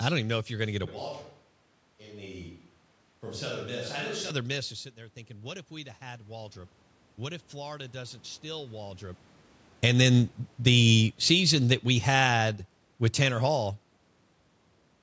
I don't even know if you're going to get a Waldrep in the from Southern Miss. I know Southern Miss is sitting there thinking, what if we'd had Waldrep? What if Florida doesn't steal Waldrep? And then the season that we had with Tanner Hall,